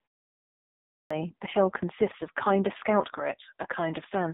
Geologically, the hill consists of Kinder Scout Grit, a kind of